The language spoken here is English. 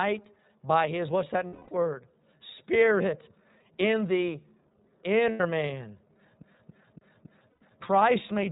might by his, what's that word? Spirit in the inner man, Christ may